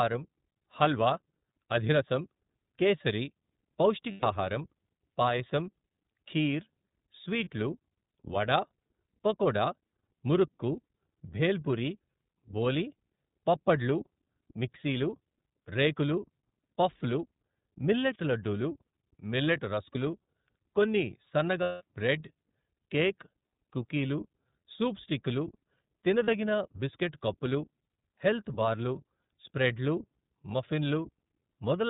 హల్వా, అధిరసం, కేసరి, పౌష్టికాహారం, పాయసం ఖీర్ స్వీట్లు, వడ, పకోడా, మురుక్కు, భేల్పూరి, బోలి, పప్పడ్లు, మిక్సీలు, రేకులు, పఫ్లు, మిల్లెట్ లడ్డూలు, మిల్లెట్ రస్క్లు కొన్ని సన్నగా బ్రెడ్, కేక్, కుకీలు, సూప్ స్టిక్లు, తినదగిన బిస్కెట్ కప్పులు, హెల్త్ బార్లు, స్ప్రెడ్లు, మఫిన్లు మొదలైన